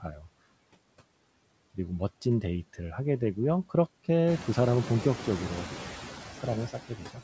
가요. 그리고 멋진 데이트를 하게 되고요. 그렇게 두 사람은 본격적으로 사랑을 쌓게 되죠.